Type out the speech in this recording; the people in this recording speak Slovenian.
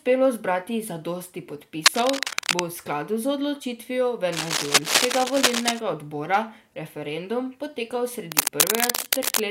uspelo zbrati zadosti podpisov, bo v skladu z odločitvijo venezuelskega volilnega odbora referendum potekal sredi prvega četrtletja